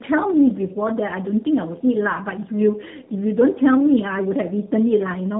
tell me before that I don't think I will eat lah but if you if you don't tell me ah I would have eaten it lah you know